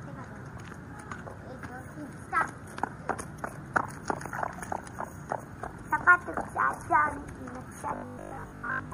tem a Está. Sapato, já, já, já, já, já, já, já,